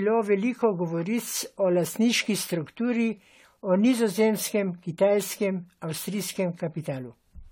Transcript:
bilo veliko govoric o lastniški strukturi, o nizozemskem, kitajskem, avstrijskem kapitalu.